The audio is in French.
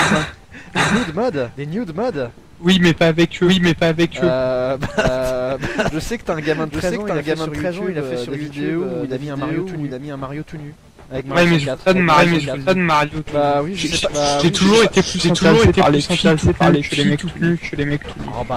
ou pas Des nude mode Oui, mais pas avec eux. Euh, bah, je sais que t'as un gamin de 13 ans, il a fait sur YouTube euh, des vidéos où il a mis un Mario tout nu. Avec ouais, mais j'ai pas de Mario tout nu. Bah oui, J'ai toujours été plus intéressé par les filles toutes nues que les mecs tout nus.